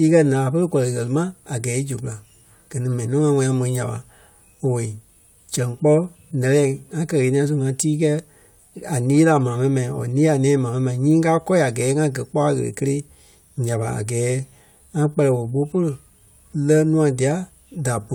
e kɛ̀ láa pere kɔ̀ri kwaa ti ma a gɛɛ í zu kula. Gɛ ni mɛni nɔ ŋa wɛli ŋá mò nya ɓa owei. Zɛŋ kpɔ́ lɛ́lɛ ŋa kɛ ɣeniɛi su ŋa tii kɛɛ a lîi laa maa mɛni ma or lîi a nɛ̃ɛ maa mɛni ma nyii ŋ́gaa kɔ a gɛɛ ŋá gɛ̀ kpɔ́ a ɣele kélee nya ɓa a gɛɛ ŋa kpɛlɛɛ woo ɓó pere lɛ́ nûa dia da